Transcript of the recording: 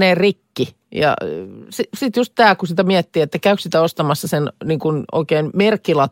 rikki. Ja äh, sitten sit just tämä, kun sitä miettii, että käykö sitä ostamassa sen niin kun oikein merkkilaturin,